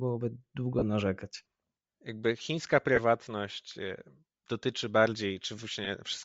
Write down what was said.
byłoby długo narzekać. Jakby chińska prywatność e, dotyczy bardziej, czy właśnie wszystkie